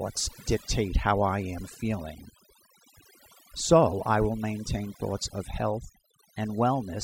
thoughts dictate how I am feeling. So I will maintain thoughts of health and wellness